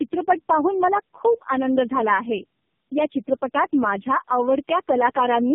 चित्रपट पाहून मला खूप आनंद झाला आहे. या चित्रपटात माझ्या आवडत्या कलाकारांनी